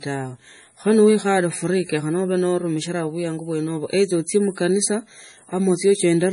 tawe kho niwikhale free kenyaku abe norumishila bwiyangu bwene bali muana abundu ama uchie uchondone